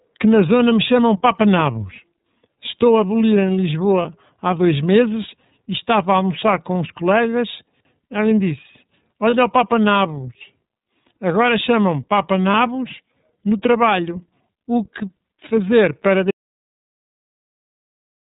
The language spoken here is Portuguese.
que na zona me chamam Papanabos. Estou a abolir em Lisboa há dois meses e estava a almoçar com os colegas. Alguém disse: Olha o Papanabos. Agora chamam Papanabos no trabalho. O que fazer para